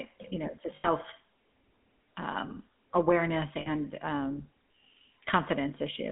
I, you know, it's a self um, awareness and um, confidence issue.